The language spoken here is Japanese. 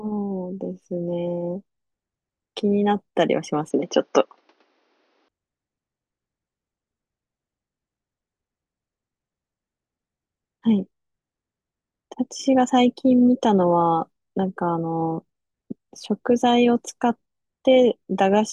そうですね。気になったりはしますね、ちょっと。はい。私が最近見たのは、なんかあの、食材を使って駄菓